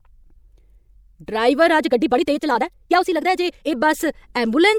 Driver अज्ज गड्डी बड़ी तेज चलाऽ दा ऐ। क्या उस्सी लगदा ऐ जे एह् बस्स ऐंबुलैंस